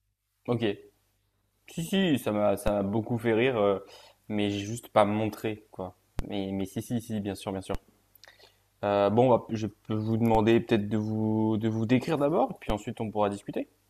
Ok. Si, si, ça m'a ça m'a beaucoup fait rire, euh, mais j'ai juste pas montré, quoi. Mais, mais si, si, si, bien sûr, bien sûr. Euh, bon, bah, je peux vous demander peut-être de vous, de vous décrire d'abord, puis ensuite on pourra discuter.